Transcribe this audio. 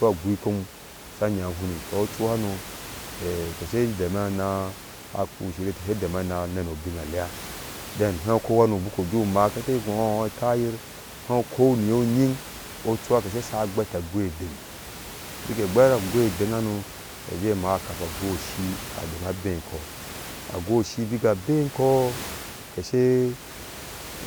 ɛgui kom sanɨ huni tɔ ɔchuhano kesɛ de me na kpu shiri ɛtɛ ɛhe deme na nenubinalɛa den uhei ukɔɔu buku ju maa ketel hohona no tayir hei ukɔɔu ŋyin ɔchu h ake sha gbetɛ aghi ɛden ɛdeng bike gber agui oshie ademena beh ŋkɔh agui oshie bike beha ŋkɔh keshe